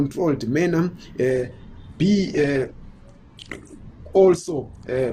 controlled manner, uh, be uh, also uh,